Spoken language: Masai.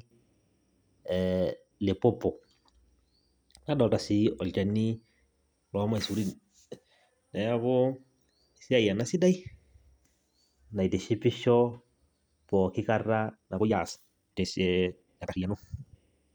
le pawpaw ,nadolta si olchani lormaisurin. Neeku esiai ena sidai, naitishipisho pooki kata napoi aas tenkarriyiano.